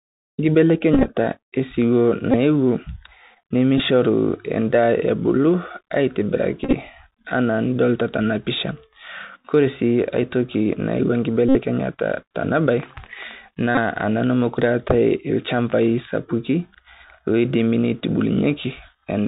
Nkibelekenyata e siwuo naiyeuo nemeisharuu endaa ebuluu aitibiraki ena nidolita tenaa pishaa. Kore si ai ntokii naiyeuo nkibekenyata tenaa baye naa ana nemekore etai elchambaa sapuki o diimi neitubulunyeki